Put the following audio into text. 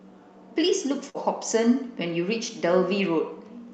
please look for Hobson when you reach Dalvey Road